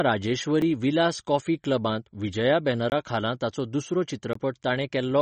Rajeshwari Vilas coffee क्लबांत विजया बॅनरा खाला ताचो दुसरो चित्रपट ताणें केल्लो